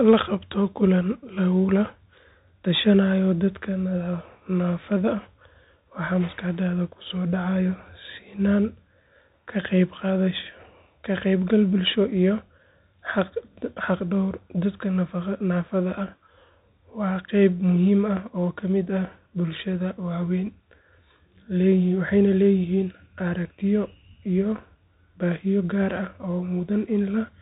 la qabto kulan lagula tashanayo dadka naafada ah waxa maskaxdaada ku soo dhacaya sinnaan, ka qaybgal bulsho iyo xaq-dhowr. Dadka naafada ah waa qeyb muhiim ah oo ka mid ah bulshada waxayna leeyihiin aragtiyo iyo baahiyo gaar ah oo mudan in la